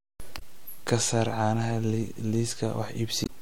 ka saar caanaha liiska wax iibsiga